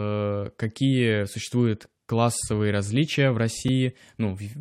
э, какие существуют классовые различия в России, ну, в,